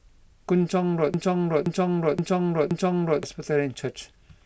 Kung Chong Road Presbyterian Church